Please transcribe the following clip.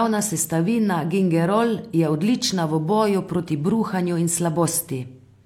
glavna sestavina gingerol je odlična v boju proti bruhanju in slabosti.